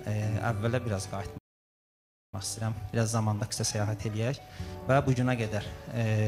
e, əvvələ biraz qayıtmaq istəyirəm. Biraz zamanda qısa səyahət eləyək və bu günə qədər e,